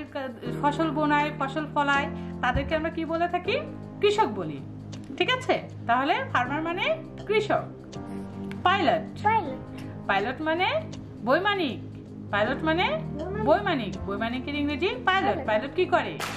ফসল বোনায় ফসল ফলায় তাদেরকে আমরা কি বলে থাকি কৃষক বলি ঠিক আছে তাহলে ফার্মার মানে কৃষক পাইলট পাইলট মানে বৈমানিক পাইলট মানে বৈমানিক বৈমানিকের ইংরেজি পাইলট পাইলট কি করে